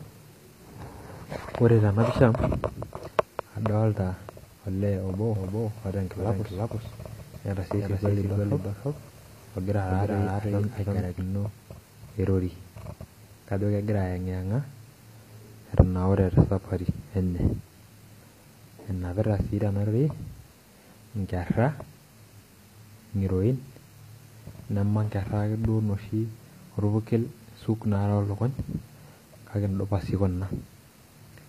Ore tena pisha adolta olee obo oota enkila pus neeta sii esirkuali dorrop ogira taatoi aton aigarakino erori kajo kegira ayeng'iyeng'a etanaure te sapari enye enapita sii tena rori inkerra ng'roin nema nkerra ake duo inoshi orpurkel isuk narook lukuny kake indupasi kuna